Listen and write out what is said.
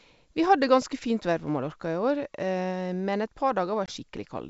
Vi hadde ganske fint vær på Mallorca i år, men et par dager var skikkelig kalde.